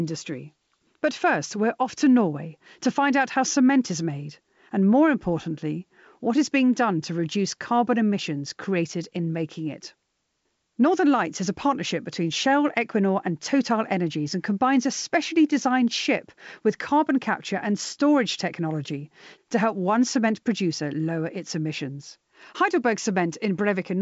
industry. But first, we're off to Norway to find out how cement is made, and more importantly, what is being done to reduce carbon emissions created in making it. Northern Lights is a partnership between Shell, Equinor, and Total Energies and combines a specially designed ship with carbon capture and storage technology to help one cement producer lower its emissions. Heidelberg Cement in Brevik in